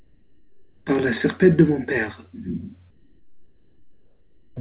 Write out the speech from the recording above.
Par la serpette de mon père!